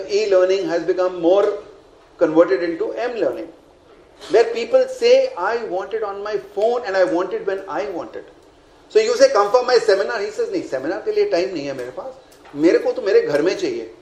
e-learning has become more converted into m-learning. Where people say, I want it on my phone and I want it when I want it. So you say come for my seminar he says नहीं seminar के लिए time नहीं है मेरे पास मेरे को तो मेरे घर में चाहिए